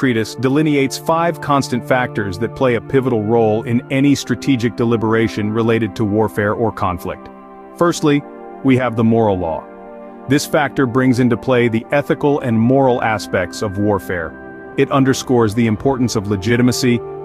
treatise delineates five constant factors that play a pivotal role in any strategic deliberation related to warfare or conflict. Firstly, we have the moral law. This factor brings into play the ethical and moral aspects of warfare. It underscores the importance of legitimacy,